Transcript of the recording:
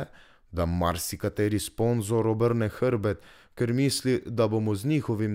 da marsikateri sponzor obrne hrbet, ker misli, da bomo z njihovim